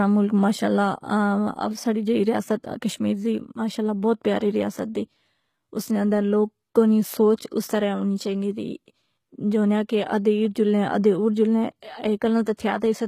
ڑا ملک ماشاءاللہ اب ساڑی جئ ریاست کشمیر زی ماشاءاللہ بہت پیاری ریاست دی، اس نے اندر لوگاں نی سوچ اس طرح ہونی چائنینی دی، جو اہنیا کے ادے ارجلنے ادے اورجلنے، ایک کلنہ تے تھیا تے